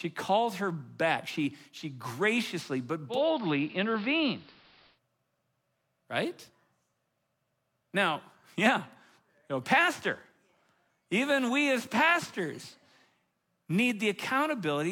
she called her back. She, she graciously but boldly intervened, right? Now, yeah, you know, pastor. Even we as pastors need the accountability